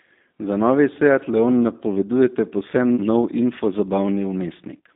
Za novi seat leon napovedujete povsem nov infozabavni vmesnik.